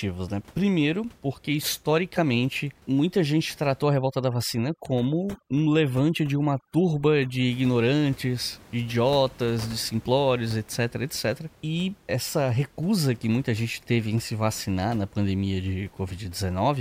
motivos, né? Primeiro, porque historicamente muita gente tratou a revolta da vacina como um levante de uma turba de ignorantes, de idiotas, de simplórios, etc, etc. E essa recusa que muita gente teve em se vacinar na pandemia de COVID-19